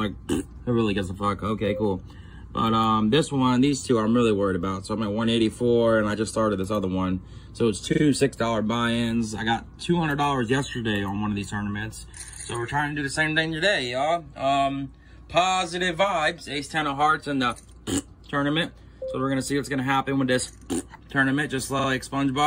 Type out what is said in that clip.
like, it really gets a fuck? Okay, cool. But um, this one, these two I'm really worried about. So I'm at 184 and I just started this other one. So it's two $6 buy-ins. I got $200 yesterday on one of these tournaments. So we're trying to do the same thing today, y'all. Um, positive vibes. Ace 10 of hearts in the tournament. So we're going to see what's going to happen with this tournament, just like SpongeBob.